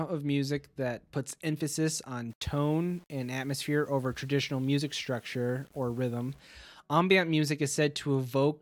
of music that puts emphasis on tone and atmosphere over traditional music structure or rhythm. Ambient music is said to evoke